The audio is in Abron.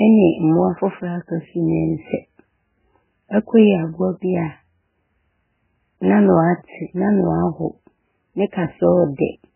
ɔne mmoa foforɔ a aka biaa su ne nsɛ. Ako yɛ aboa bi a n’ano aate. N’ano aho. Ne kasa ɔɔdɛ